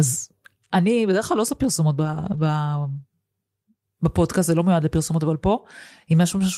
אז אני בדרך כלל לא עושה פרסומות ב, ב, בפודקאסט, זה לא מיועד לפרסומות, אבל פה, אם יש משהו